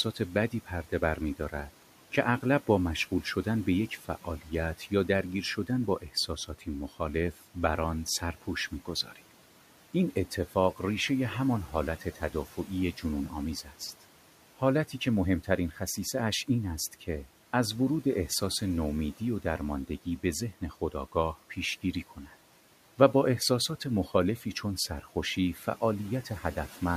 بدی پرده بر می دارد که اغلب با مشغول شدن به یک فعالیت یا درگیر شدن با احساساتی مخالف بر آن سرپوش میگذاریم این اتفاق ریشه همان حالت تدافعی جنون آمیز است حالتی که مهمترین خصیصه اش این است که از ورود احساس نومیدی و درماندگی به ذهن خداگاه پیشگیری کند و با احساسات مخالفی چون سرخوشی، فعالیت هدفمند